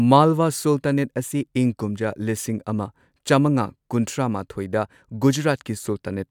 Malwa sultanate ꯑꯁꯤ ꯏꯪ ꯀꯨꯝꯖꯥ ꯂꯤꯁꯤꯡ ꯑꯃ ꯆꯝꯉꯥ ꯀꯨꯟꯊ꯭ꯔꯥ ꯃꯥꯊꯣꯏꯗ ꯒꯨꯖꯔꯥꯠꯀꯤ ꯁꯨꯜꯇꯥꯅꯦꯠꯅ